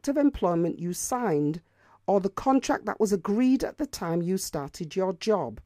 of employment you signed or the contract that was agreed at the time you started your job.